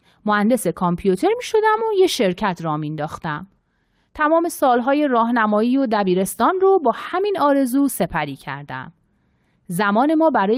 مهندس کامپیوتر می شدم و یه شرکت را مینداختم. تمام سالهای راهنمایی و دبیرستان رو با همین آرزو سپری کردم. زمان ما برای